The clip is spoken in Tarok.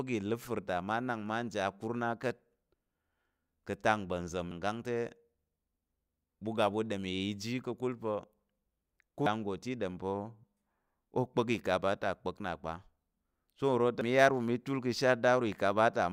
pək ìləfər ta mma nak mmaje kur na ka̱t, ka̱ atak mgba̱nza̱m ìganggang te ga ɓu ɗom i yà i ji ka̱kul pa̱ ko rang nggo te i ɗom pa̱ ô kpa̱k ìkaba ta kpa̱k nna kpa so nro te mi yar ɓu mi tul ka̱ ashe adaro ta